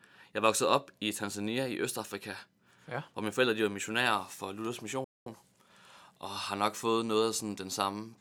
Jeg voksede op i Tanzania i Østafrika, ja. hvor mine forældre de var missionærer for Luthers Mission, og har nok fået noget af sådan den samme